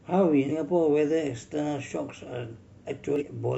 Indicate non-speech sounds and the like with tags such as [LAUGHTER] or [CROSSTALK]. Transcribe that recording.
how we in Singapore weather external shocks [HESITATION] actually